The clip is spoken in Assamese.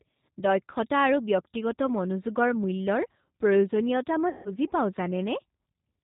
দক্ষতা আৰু ব্যক্তিগত মনোযোগৰ মূল্যৰ প্ৰয়োজনীয়তা বুজি পাওঁ জানেনে।